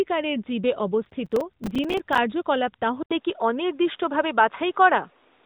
সত্যিকারের জীবে অবস্থিত জিনের কার্যকলাপ তাহলে কি অনির্দিষ্টভাবে বাছাই করা?